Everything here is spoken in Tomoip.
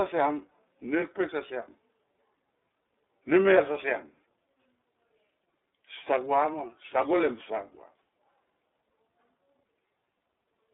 sa siam ner pek sa siam, ne mer sa siam sta gua ma sta gole mo sta gua